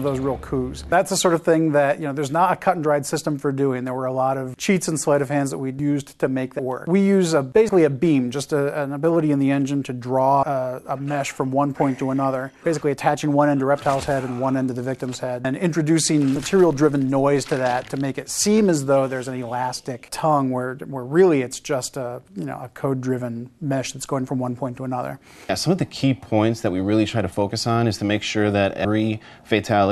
those real coups. That's the sort of thing that, you know, there's not a cut and dried system for doing. There were a lot of cheats and sleight of hands that we used to make work. We use a, basically a beam, just a, an ability in the engine to draw a, uh, a mesh from one point to another, basically attaching one end to Reptile's head and one end to the victim's head, then introducing material-driven noise to that to make it seem as though there's an elastic tongue where, where really it's just a, you know, a code-driven mesh that's going from one point to another. Yeah, some of the key points that we really try to focus on is to make sure that every fatality